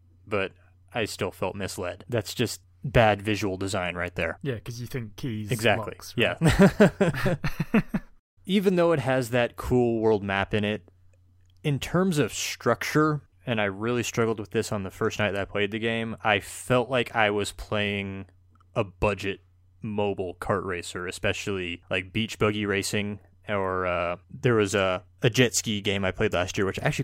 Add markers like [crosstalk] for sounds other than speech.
but I still felt misled. That's just bad visual design right there. Yeah, because you think keys. Exactly. Locks, right? Yeah. [laughs] Even though it has that cool world map in it, in terms of structure, and I really struggled with this on the first night that I played the game, I felt like I was playing a budget mobile kart racer, especially like beach buggy racing. Or uh, there was a, a jet ski game I played last year, which I actually